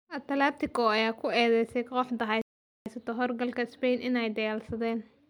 Atletico ayaa ku eedeysay kooxda heysata horyaalka Spain inay dhayalsadeen.